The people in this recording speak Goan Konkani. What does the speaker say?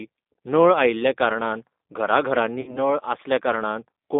नळ आयिल्ल्या कारणान घरा घरांनी आसल्या कारणान